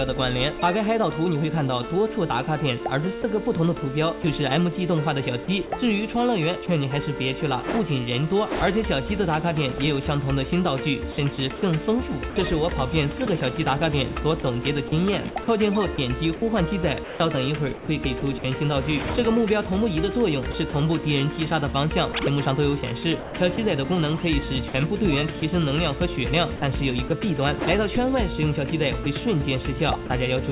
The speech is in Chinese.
的关联。打开海岛图，你会看到多处打卡点，而这四个不同的图标就是 M G 动画的小鸡。至于创乐园，劝你还是别去了，不仅人多，而且小鸡的打卡点也有相同的新道具，甚至更丰富。这是我跑遍四个小鸡打卡点所总结的经验。靠近后点击呼唤鸡仔，稍等一会儿会给出全新道具。这个目标同步仪的作用是同步敌人击杀的方向，屏幕上都有显示。小鸡仔的功能可以使全部队员提升能量和血量，但是有一个弊端，来到圈外使用小鸡仔会瞬间失效，大家要注